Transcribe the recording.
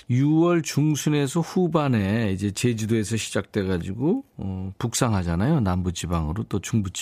6월 중순에서 후반에 이제 제주도에서 시작돼 가지고 어 북상하잖아요. 남부 지방으로 또 중부